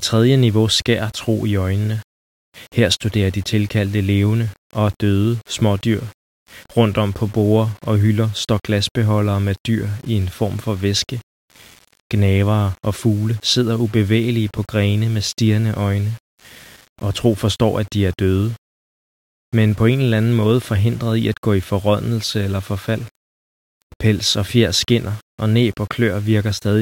tredje niveau skær tro i øjnene. Her studerer de tilkaldte levende og døde smådyr, Rundt om på borer og hylder står glasbeholdere med dyr i en form for væske. Gnavere og fugle sidder ubevægelige på grene med stirrende øjne, og tro forstår, at de er døde. Men på en eller anden måde forhindret i at gå i forrådnelse eller forfald. Pels og fjer skinner, og næb og klør virker stadig